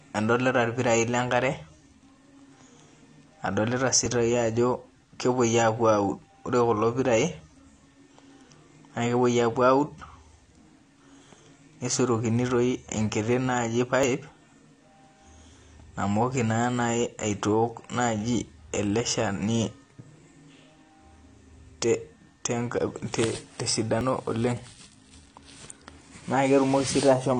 irpirai enkare adolta ajo ore kulo pirai na kepuoi aud nisurokini enkiri paip namoki aitook ele shani tesidano oleng na kerumoki ashomo